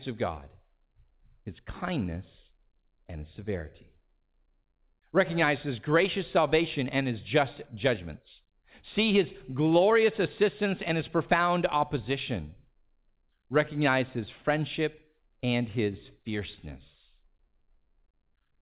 of God His kindness and His severity. Recognize His gracious salvation and His just judgments. See his glorious assistance and his profound opposition. Recognize his friendship and his fierceness.